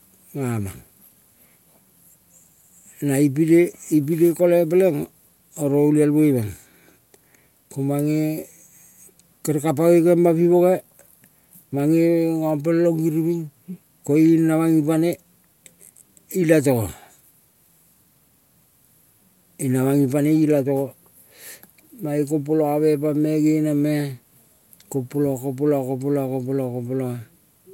meng na ipi, ipine kole peleng oro. Olialmoi meng ko mang kere ka pangoi kema pi boge mange ngapelong giriving, koiung namang ipane ilatogo. Napang ipane ilatogo mange kompolave pangme genong me. Kompola, kompola, kompola, kompola, kompola